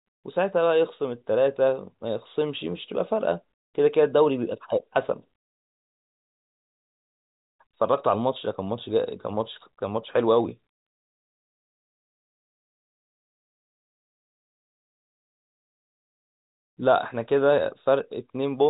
وساعتها بقى يخصم التلاتة ما يخصمش مش تبقى فارقة كده كده الدوري بيبقى حسب اتفرجت على الماتش ده كان ماتش جا... كان ماتش كان ماتش حلو قوي لا احنا كده فرق اتنين